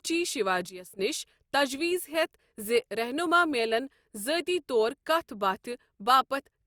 شیواجیَس نِش تجویز ہیتھ زِ رہنما میلن ذٲتی طور كتھ باتھہِ باپت